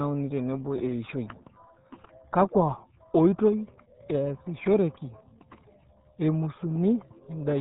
nauni tenebo eishoi kakwa oitoi easishoreki emusuni endaki